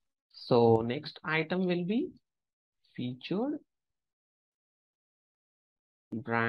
So next item will be featured